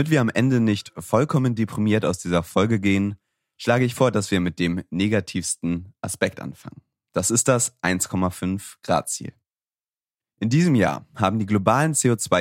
wir am Ende nicht vollkommen deprimiert aus dieser Folge gehen, schlage ich vor, dass wir mit dem negativsten Aspekt anfangen. Das ist das 1,5 Grad Ziel. In diesem Jahr haben die globalen